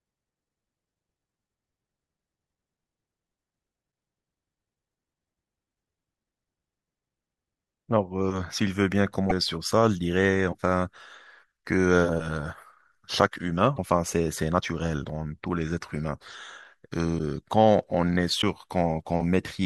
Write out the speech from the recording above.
Alors, euh, s'il veut bien commenter sur ça, je dirais enfin que euh, chaque humain, enfin c'est c'est naturel dans tous les êtres humains. Euh, quand on est sûr qu'on qu'on maîtrise,